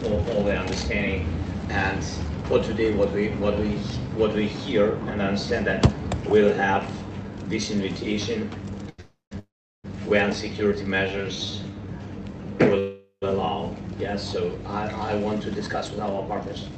all, all the understanding. And for today, what we what we what we hear and understand that we'll have this invitation when security measures will allow. Yes, so I, I want to discuss with our partners